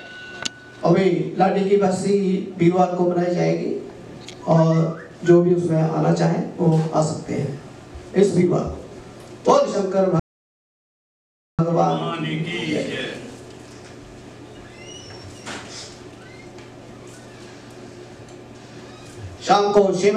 لاڈی کی بسی بیروار کو بنائی جائے گی اور جو بھی اس میں آنا چاہیں وہ آ سکتے ہیں اس بھی بات بول شنکر بھگوان شام کو چھ